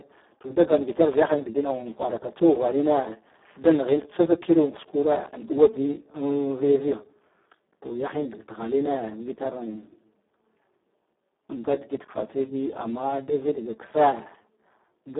toh a gamgitare ziyahayan digitan kwargaka tsa uvanith da nighen tsazik kiras kure anɗuwa be an viyoyo toh yahen dik tighaline ghitaren angath digth fatseya be amma da viɗige kitsa